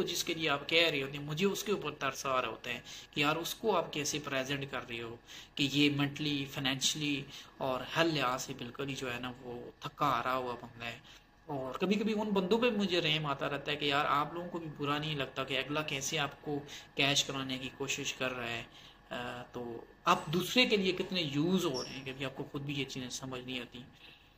جس کے لیے آپ کہہ رہے ہوتے ہیں مجھے اس کے اوپر ترس آ رہے ہوتے ہیں کہ یار اس کو آپ کیسے پریزنٹ کر رہے ہو کہ یہ مینٹلی فائنینشلی اور ہر لحاظ سے بالکل ہی جو ہے نا وہ تھکا آ رہا ہوا بندہ ہے اور کبھی کبھی ان بندوں پہ مجھے رحم آتا رہتا ہے کہ یار آپ لوگوں کو بھی برا نہیں لگتا کہ اگلا کیسے آپ کو کیش کرانے کی کوشش کر رہا ہے تو آپ دوسرے کے لیے کتنے یوز ہو رہے ہیں کہ آپ کو خود بھی یہ چیزیں سمجھ نہیں آتی